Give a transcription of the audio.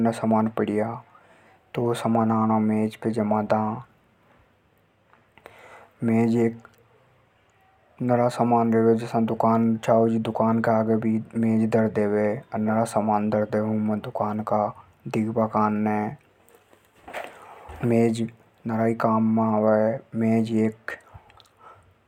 सामान घरने पड्या तो वु सामानाणे मेज पे जमादा। मेज एक नरा सामान रेवे जसा छाव जी दुकान के आगे भी मेज धर देवे आर नरा सामान धर देवे उमे दुकान का दिखबा काने। मेज नरा ही काम में आवे। मेज एक